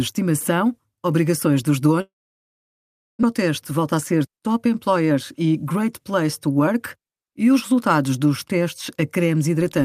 estimação, obrigações dos donos, Proteste volta a ser Top Employer e Great Place to Work e os resultados dos testes a cremes hidratantes